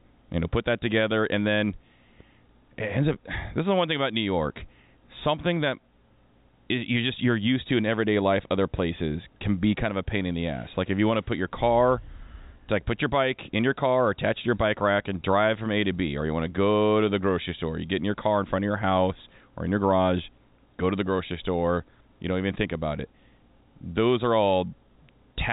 you know put that together and then it ends up. This is the one thing about New York, something that you just you're used to in everyday life other places can be kind of a pain in the ass. Like if you want to put your car it's like put your bike in your car or attach to your bike rack and drive from A to B. Or you want to go to the grocery store. You get in your car in front of your house or in your garage, go to the grocery store. You don't even think about it. Those are all